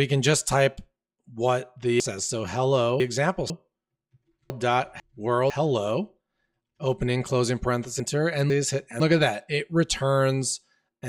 can just type what the example says. So hello world dot hello opening closing parentheses hit enter and look at that it returns